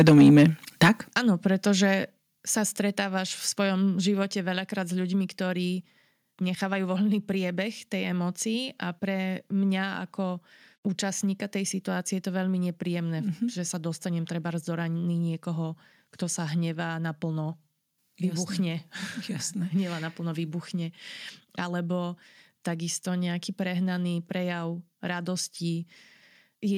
uvedomíme. Tak? Áno, pretože sa stretávaš v svojom živote veľakrát s ľuďmi, ktorí nechávajú voľný priebeh tej emócii a pre mňa ako účastníka tej situácie je to veľmi nepríjemné, mm-hmm. že sa dostanem treba do niekoho, kto sa hnevá naplno, vybuchne. Jasné. hnevá naplno vybuchne. Alebo takisto nejaký prehnaný prejav radosti je